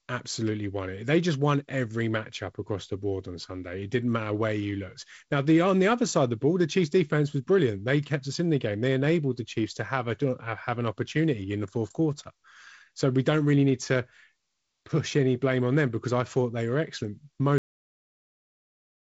absolutely won it. They just won every matchup across the board on Sunday. It didn't matter where you looked. Now, the on the other side of the ball, the Chiefs' defense was brilliant. They kept us in the game. They enabled the Chiefs to have a have an opportunity in the fourth quarter. So we don't really need to push any blame on them because I thought they were excellent mostly.